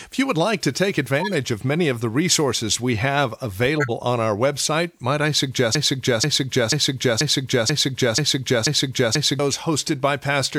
If you would like to take advantage of many of the resources we have available on our website, might I suggest Videos hosted by Pastor